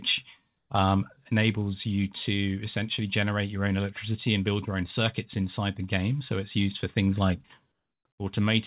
which um, enables you to essentially generate your own electricity and build your own circuits inside the game. So it's used for things like automating